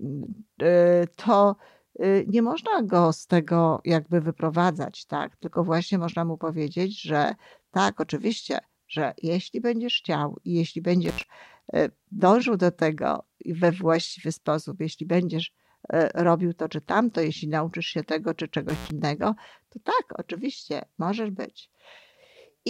to nie można go z tego jakby wyprowadzać, tak? Tylko właśnie można mu powiedzieć, że tak, oczywiście że jeśli będziesz chciał i jeśli będziesz e, dążył do tego we właściwy sposób, jeśli będziesz e, robił to czy tamto, jeśli nauczysz się tego czy czegoś innego, to tak, oczywiście, możesz być.